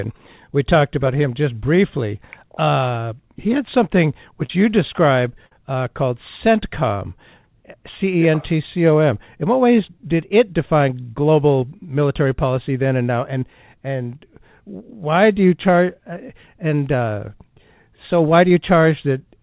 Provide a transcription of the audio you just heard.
we talked about him just briefly. Uh, he had something which you describe uh, called CENTCOM, C E N T C O M. In what ways did it define global military policy then and now? And and why do you charge? Uh, and uh, so why do you charge that